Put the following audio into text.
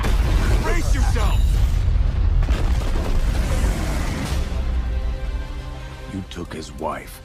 Brace yourself! You took his wife.